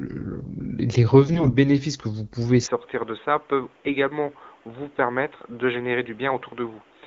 les revenus ou le bénéfice que vous pouvez sortir de ça peuvent également vous permettre de générer du bien autour de vous.